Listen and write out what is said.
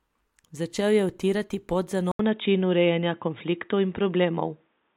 Začel je utirati pot za nov način urejanja konfliktov in problemov.